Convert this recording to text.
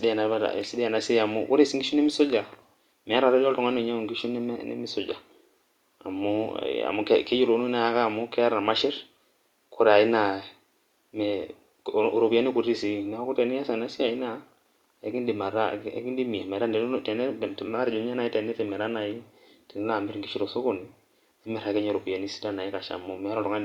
sidai ena siia amu ore sii nkishu nimisuja, meeta duo oltungani, onyiang'u nkishu nemeisuja amu, keyipoluni na ake amu keeta ilmasher, ore ae na iropiyiani kuti sii neeku enias ena siai, naa ekidim ekidimie, metaa tena matejo ninye naaji tenitimira naai, tenilo amir nkishu te sokoni, tenilo iropiyiani naikash amu meeta oltungani